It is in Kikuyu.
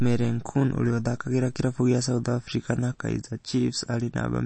Itumeleng Khune ũria ũthakagira kĩravũkĩa South Africa na Kaizer Chiefs arĩ namba